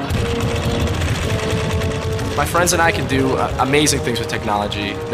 My friends and I can do uh, amazing things with technology. The